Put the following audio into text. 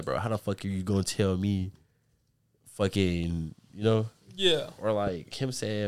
bro, how the fuck are you going to tell me fucking, you know? Yeah. Or like him saying,